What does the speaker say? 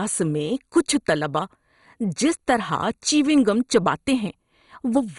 میں کچھ طلبہ جس طرح چیونگ گم چباتے ہیں وہ